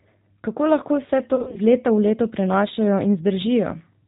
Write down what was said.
Kako lahko vse to iz leta v leto prenašajo in zdržijo?